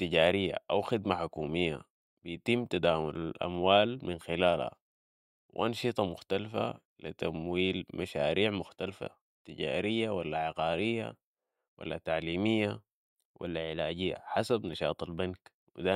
تجارية أو خدمة حكومية بيتم تداول والاموال من خلالها و أنشطه مختلفة لتمويل مشاريع مختلفه تجاريه ولا عقاريه ولا تعليميه ولا علاجيه حسب نشاط البنك